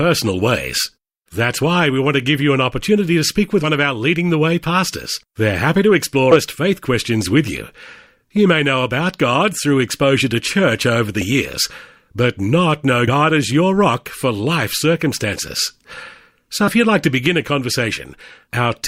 personal ways. That's why we want to give you an opportunity to speak with one of our Leading the Way pastors. They're happy to explore honest faith questions with you. You may know about God through exposure to church over the years, but not know God as your rock for life circumstances. So if you'd like to begin a conversation, our